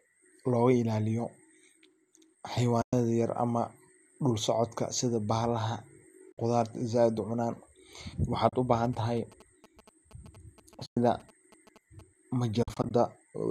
looga ilaaliyo xayawanada yaryar ama dhul socodka sidi bahala qudarta zaiid u cunan. Waxaad u bahanthay sida majarafada